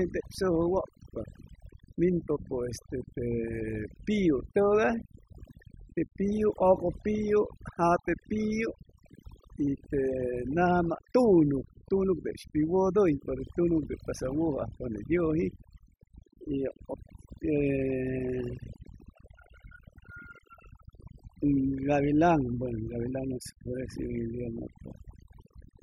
teb suju wutpa minpapu te este te pillu tugay te pillu te ucu pillu jate pillu y te nama te tunucg tunuc teb shi pi wuduypa te tucuc te pasadu wuju ajpa te yuji y gabilan buenu el